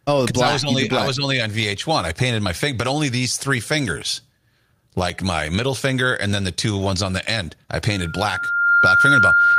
Oh, the black, I was only I was only on VH1. I painted my finger, but only these three fingers, like my middle finger and then the two ones on the end. I painted black, black finger